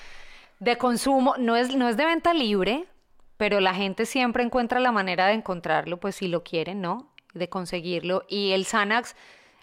de consumo, no es, no es de venta libre, pero la gente siempre encuentra la manera de encontrarlo, pues si lo quieren, ¿no? de conseguirlo. Y el Xanax